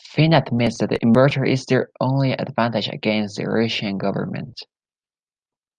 Finn admits that the Inverter is their only advantage against the Rutian government.